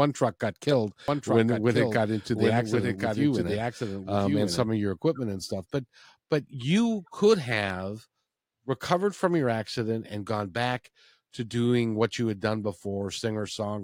one truck got killed when when it got into the accident with you in it, um, and some of your equipment and stuff. But but you could have recovered from your accident and gone back to doing what you had done before, singer